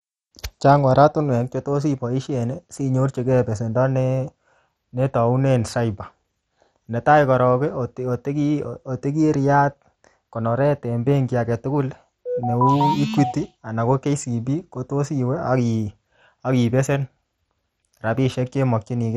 Chang oratunwek che tos iboisien, sinyorchikei besendo ne-ne taunen cyber. Ne tai korok, otiki-otiki-otikiriat konoret en benki age tugul, neuu Equity anan ko KCB, ko tos iwe, aki-akibesen rabisiek che imakchinikey